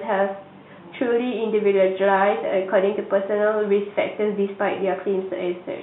have truly individualised according to personal risk factors despite their claims as such